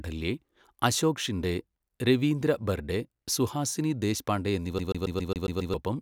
ആഠല്യേ, അശോക് ഷിൻഡെ, രവീന്ദ്ര ബെർഡെ, സുഹാസിനി ദേശ്പാണ്ഡെ എന്നിവർക്കൊപ്പം